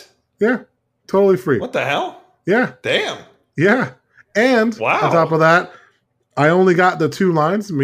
Yeah, totally free. What the hell? Yeah. Damn. Yeah. And wow. on top of that, I only got the two lines, me